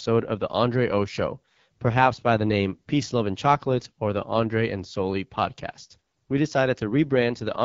of The Andre O Show, perhaps by the name Peace, Love, and Chocolate or The Andre and Solie podcast. We decided to rebrand to The